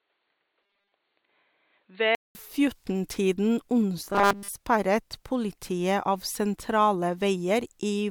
Ved 14-tiden onsdag sperret politiet av sentrale veier i